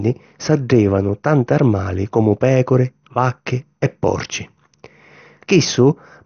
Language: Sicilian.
s'addèvanu tant'armali comu pècuri, vacchi e porci. Chissu